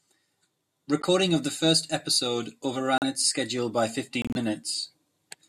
Recording of the first episode overran its schedule by fifteen minutes.